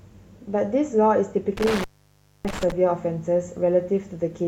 but this law is typically severe offences relative to the case